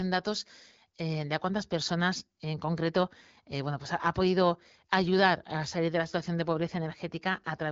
datos eh, de a cuántas personas en concreto eh, bueno, pues ha, podido ayudar a salir de la situación de pobreza energética a